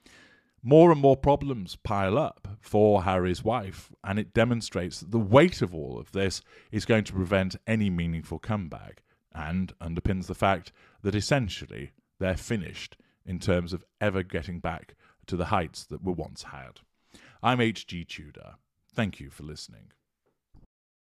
More and more problems pile up for Harry's wife, and it demonstrates that the weight of all of this is going to prevent any meaningful comeback and underpins the fact that essentially they're finished in terms of ever getting back to the heights that were once had. I'm H.G. Tudor. Thank you for listening.